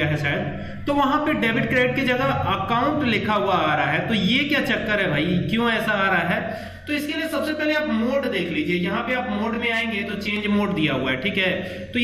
है शायद तो वहां पे डेबिट क्रेडिट की जगह अकाउंट लिखा हुआ आ रहा है तो ये क्या चक्कर है भाई क्यों ऐसा आ रहा है तो इसके लिए सबसे पहले आप मोड देख लीजिए यहाँ पे आप मोड में आएंगे तो चेंज मोड दिया हुआ है ठीक है तो